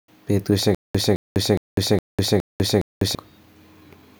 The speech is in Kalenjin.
betusiek